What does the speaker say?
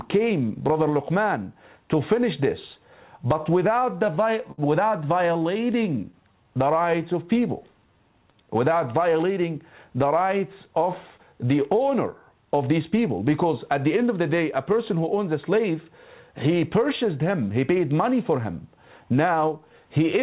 came, Brother Luqman, to finish this, but without, the vi without violating the rights of people, without violating the rights of the owner of these people. Because at the end of the day, a person who owns a slave, he purchased him, he paid money for him. Now, he